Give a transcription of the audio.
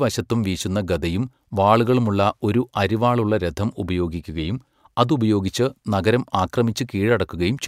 ഇരുവശത്തും വീശുന്ന ഗദയും വാളുകളുമുള്ള ഒരു അരിവാളുള്ള രഥം ഉപയോഗിക്കുകയും, അതുപയോഗിച്ച് നഗരം ആക്രമിച്ച് കീഴടക്കുകയും